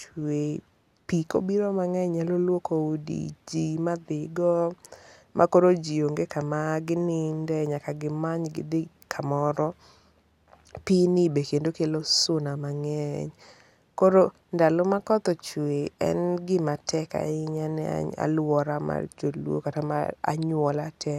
ochwe, pi kobiro mang'eny nyalo luoko udi ji ma dhi go ma koro ji onge kama gininde nyaka gimany gidhi kamoro. Pi ni bende kelo suna mang'eny. Koro ndalo ma koth ochwe en gi matek ahinya ne aluora mar joluo ka anyuola te